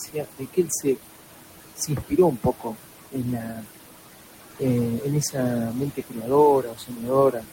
de que él se, se inspiró un poco en, la, eh, en esa mente creadora o soñadora